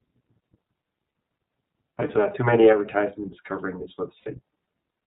I saw too many advertisements covering this website.